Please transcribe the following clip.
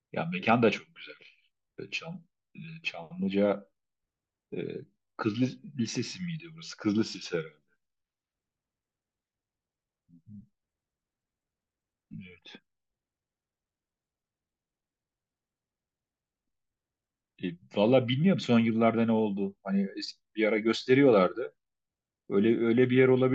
Ya mekan da çok güzel. E, Çam, e, Çamlıca e, Kız Lis- Lisesi miydi burası? Kız Lisesi herhalde. Evet. E, valla bilmiyorum son yıllarda ne oldu. Hani es- bir ara gösteriyorlardı. Öyle öyle bir yer